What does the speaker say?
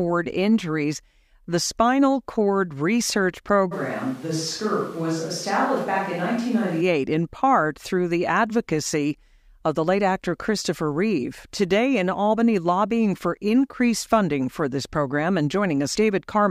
cord injuries. The Spinal Cord Research Program, the SCRP, was established back in 1998 in part through the advocacy of the late actor Christopher Reeve. Today in Albany, lobbying for increased funding for this program, and joining us, David Carmel,